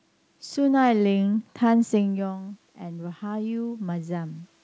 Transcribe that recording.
Soon Ai Ling Tan Seng Yong and Rahayu Mahzam